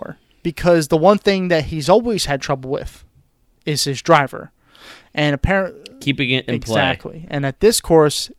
because the one thing that he's always had trouble with is his driver. And apparently keeping it in exactly. play. Exactly. And at this course,